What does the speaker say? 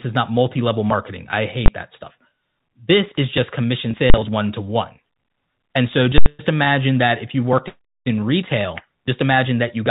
is not multi level marketing. I hate that stuff. This is just commission sales one to one. And so just imagine that if you worked in retail, just imagine that you